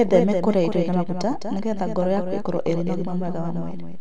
Gwĩthema kũrĩa irio irĩ na maguta nĩ getha ngoro yaku ĩkorũo ĩrĩ na ũgima mwega wa mwĩrĩ.